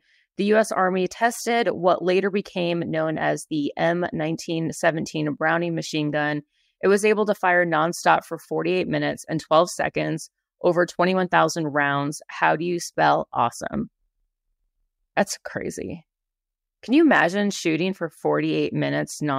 the U.S. Army tested what later became known as the M1917 Browning machine gun. It was able to fire nonstop for 48 minutes and 12 seconds, over 21,000 rounds. How do you spell awesome? That's crazy. Can you imagine shooting for 48 minutes